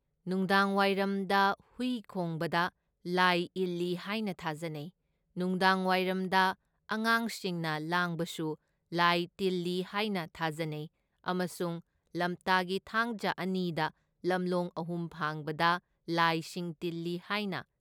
ꯅꯨꯡꯗꯥꯡꯋꯥꯏꯔꯝꯗ ꯍꯨꯏ ꯈꯣꯡꯕꯗ ꯂꯥꯏ ꯏꯜꯂꯤ ꯍꯥꯏꯅ ꯊꯥꯖꯅꯩ, ꯅꯨꯡꯗꯥꯡꯋꯥꯏꯔꯝꯗ ꯑꯉꯥꯡꯁꯤꯡꯅ ꯂꯥꯡꯕꯁꯨ ꯂꯥꯏ ꯇꯤꯜꯂꯤ ꯍꯥꯏꯅ ꯊꯥꯖꯅꯩ ꯑꯃꯁꯨꯡ ꯂꯝꯇꯥꯒꯤ ꯊꯥꯡꯖ ꯑꯅꯤꯗ ꯂꯝꯂꯣꯡ ꯑꯍꯨꯝ ꯐꯥꯡꯕꯗ ꯂꯥꯏꯁꯤꯡ ꯇꯤꯜꯂꯤ ꯍꯥꯏꯅ